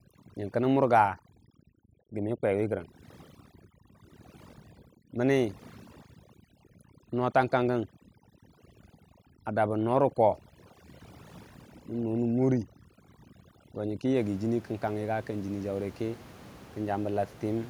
nyəngke murga hi kwewi grang, mənni nootang kangən a dabbə noo rə koo mən noo nən morə kə ka duu yaggi jənni kəng kangi wmankə kən jambə lattəyəm